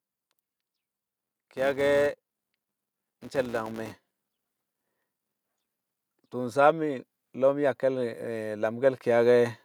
Ki̱yake̱ nshe̱l- dangme̱. Tṵṵ nsaa mi̱ nyo̱k yakke̱le̱ lamke̱l ki̱yake̱